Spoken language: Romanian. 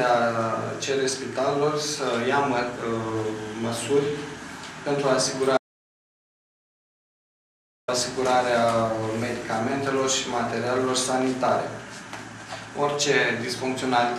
a cere spitalelor să ia mă, uh, măsuri pentru asigurarea asigurarea medicamentelor și materialelor sanitare. Orice disfuncționalitate